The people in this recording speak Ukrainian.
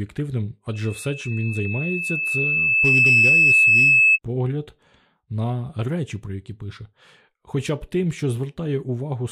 об'єктивним, адже все, чим він займається, це повідомляє свій погляд на речі, про які пише, хоча б тим, що звертає увагу